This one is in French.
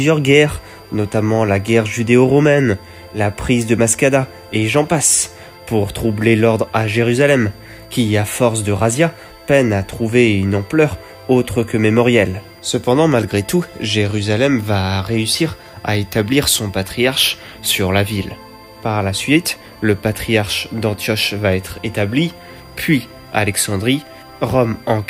plusieurs guerres, notamment la guerre judéo-romaine, la prise de Mascada, et j'en passe, pour troubler l'ordre à Jérusalem, qui, à force de razzia, peine à trouver une ampleur autre que mémorielle. Cependant, malgré tout, Jérusalem va réussir à établir son patriarche sur la ville. Par la suite, le patriarche d'Antioche va être établi, puis Alexandrie, Rome en